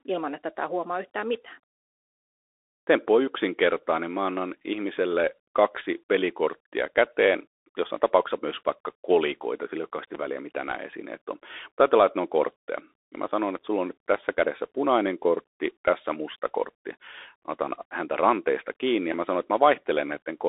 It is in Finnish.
ilman, että tämä huomaa yhtään mitään. Temppu on yksinkertainen. Mä annan ihmiselle kaksi pelikorttia käteen, jossain tapauksessa myös vaikka kolikoita, sillä ei ole väliä, mitä nämä esineet on. Mutta ajatellaan, että ne on kortteja. Ja mä sanon, että sulla on nyt tässä kädessä punainen kortti, tässä musta kortti. Mä otan häntä ranteesta kiinni ja mä sanon, että mä vaihtelen näiden